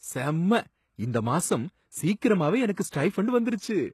செம்ம! இந்த மாசம் சீக்கிரமாவே எனக்கு ஸ்டைஃபன்டு வந்துருச்சு